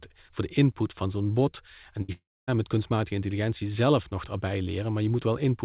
voor de input van zo'n bot. En die hè, met kunstmatige intelligentie zelf nog erbij leren, maar je moet wel input